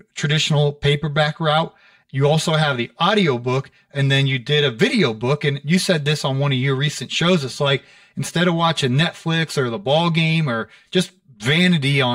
traditional paperback route, you also have the audio book, and then you did a video book. And you said this on one of your recent shows. It's like instead of watching Netflix or the ball game or just vanity